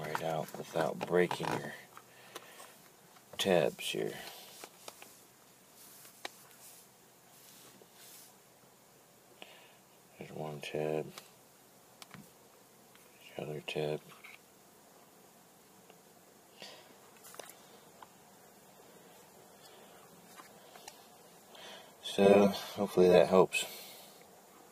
right out without breaking your tabs here there's one tab there's other tab so hopefully that helps.